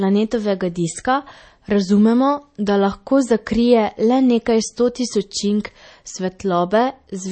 planetovega diska, razumemo, da lahko zakrije le nekaj stotisočink svetlobe